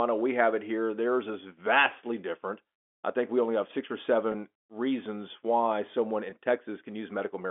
we have it here. Theirs is vastly different. I think we only have six or seven reasons why someone in Texas can use medical